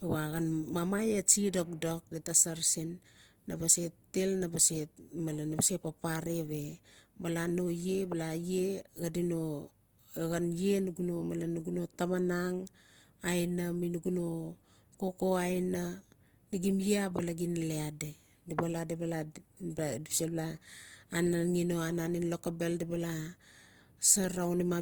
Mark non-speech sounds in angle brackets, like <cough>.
iwa xhan mama aia tsi dokdok gita sar sin naba se til naba se male papare we bala no ie xadi no <hesitation> xhan ie nugu no tamanang aina mi nugu no koko aina nigim ie abala gim nale adi di ba la di ba la <unintelligible> di ba sebula la anangi no anan ngen lokobel di ba la sar raunim